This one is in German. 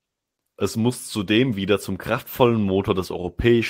Es muss zudem wieder zum kraftvollen Motor des europäischen